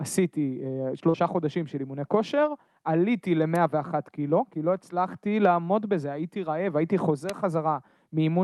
עשיתי אה, שלושה חודשים של אימוני כושר, עליתי ל-101 קילו, כי לא הצלחתי לעמוד בזה, הייתי רעב, הייתי חוזר חזרה מאימון